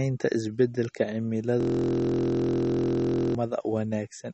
isbedelka cimilada go'aamada wanaagsan.